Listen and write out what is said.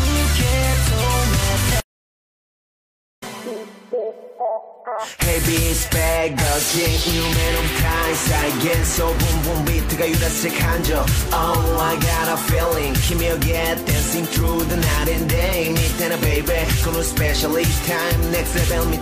헤비 스펙더진 유메론 칸사이겐 you 비트가 a 적 Oh I got a feeling get dancing through the night and day a baby special each time next level Me,